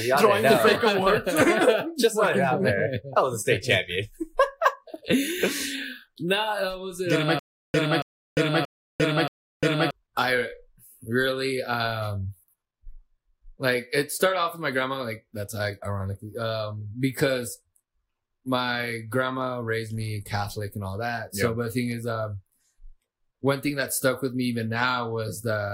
you drawing know. the fake awards. Just put it out there. I was a state champion. nah, I was it? Didn't um, make I really um, like it started off with my grandma. Like that's ironically um, because my grandma raised me Catholic and all that. Yep. So, but the thing is, um, one thing that stuck with me even now was the